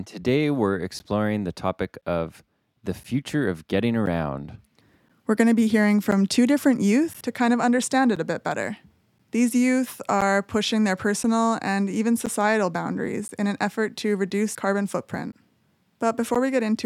today we're exploring the topic of the future of getting around. We're going to be hearing from two different youth to kind of understand it a bit better. These youth are pushing their personal and even societal boundaries in an effort to reduce carbon footprint. But before we get into